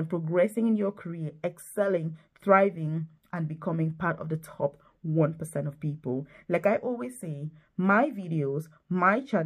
progressing in your career, excelling, thriving, and becoming part of the top 1% of people. Like I always say, my videos, my